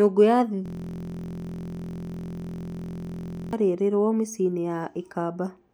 Nyũngũ ya thithino, ĩrarĩrũo mĩciĩ-inĩ ya Akamba.